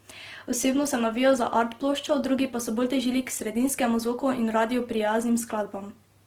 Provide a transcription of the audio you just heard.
Osebno sem navijal za art ploščo, drugi pa so bolj težili k sredinskemu zvoku in radiu prijaznim skladbam.